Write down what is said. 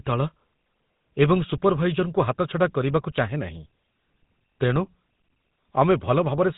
ଦଳ ଏବଂ ସୁପର୍ଭାଇଜର୍‌ଙ୍କୁ ହାତଛଡ଼ା କରିବାକୁ ଚାହେଁ ନାହିଁ। ତେଣୁ, ଆମେ ଭଲ ଭାବରେ